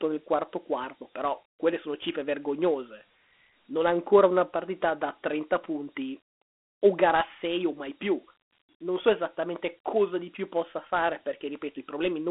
nel quarto quarto, però quelle sono cifre vergognose. Non ancora una partita da 30 punti o gara 6 o mai più. Non so esattamente cosa di più possa fare perché, ripeto, i problemi non